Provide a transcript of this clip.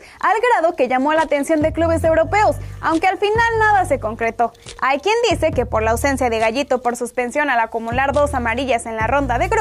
al grado que llamó la atención de clubes europeos, aunque al final nada se concretó. Hay quien dice que por la ausencia de Gallito por suspensión al acumular dos amarillas en la ronda de